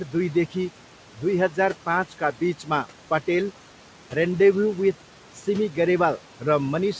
दुईदेखि दुई हजार पाँचका बिचमा पटेल रेन्डेभू विथ सिमी गैरेवाल र मनिष